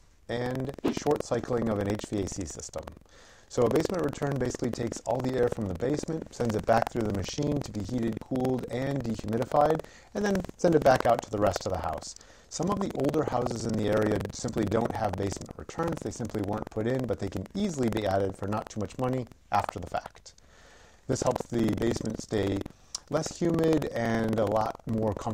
and short cycling of an HVAC system. So a basement return basically takes all the air from the basement, sends it back through the machine to be heated, cooled, and dehumidified, and then send it back out to the rest of the house. Some of the older houses in the area simply don't have basement returns. They simply weren't put in, but they can easily be added for not too much money after the fact. This helps the basement stay less humid and a lot more